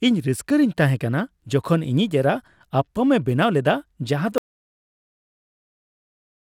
ᱤᱧ ᱨᱟᱹᱥᱠᱟᱹᱨᱤᱧ ᱛᱟᱦᱮᱸ ᱠᱟᱱᱟ ᱡᱚᱠᱷᱚᱱ ᱤᱧᱤᱡ ᱮᱨᱟ ᱟᱯᱯᱟᱢ ᱮ ᱵᱮᱱᱟᱣ ᱞᱮᱫᱟ ᱡᱟᱦᱟᱸᱫᱚ